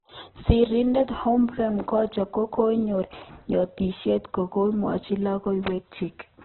Siridet Humprey Mgonja kokonyo yotishet akoibwech lokowekchu